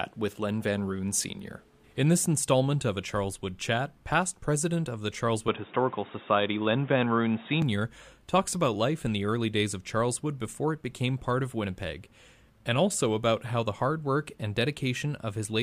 with Len Van Roon Sr. In this installment of a Charleswood chat, past president of the Charleswood Historical Society, Len Van Roon Sr., talks about life in the early days of Charleswood before it became part of Winnipeg, and also about how the hard work and dedication of his late